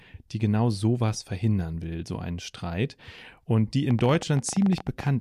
die genau sowas verhindern will, so einen Streit, und die in Deutschland ziemlich bekannt